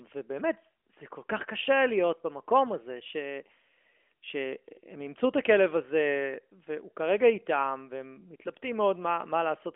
ובאמת, זה כל כך קשה להיות במקום הזה, ש... שהם אימצו את הכלב הזה, והוא כרגע איתם, והם מתלבטים מאוד מה, מה לעשות